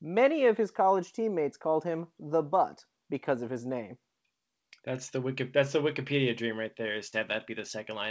Many of his college teammates called him the Butt because of his name. That's the Wiki, that's the Wikipedia dream right there is to have that be the second line